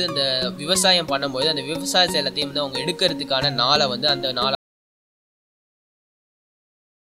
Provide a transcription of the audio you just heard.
இந்த விவசாயம் பண்ணும்போது அந்த விவசாய செயலத்தையும் வந்து அவங்க எடுக்கிறதுக்கான நாளை வந்து அந்த நாளை